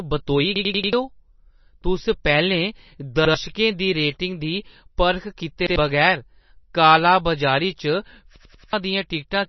बतोई गेदे ओ? तुस पैह्‌लें दर्शकें दी रेटिंग दी परख कीते बगैर कालाबाजारी च फिल्मा दियां टिकटां